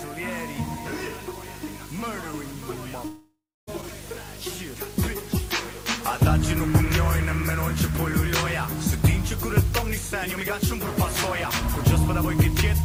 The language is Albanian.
Consigliere Murdering you, motherfucker Yeah, bitch A ta që nuk më njojnë e meron që po lulloja Se din që kërë të tom një sen, jemi ga shumë për pasoja Kur gjës për da voj këtë qetri,